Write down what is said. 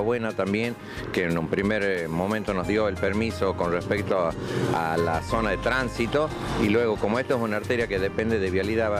Buena también, que en un primer eh, momento nos dio el permiso con respecto a, la zona de tránsito y luego como esto es una arteria que depende de vialidad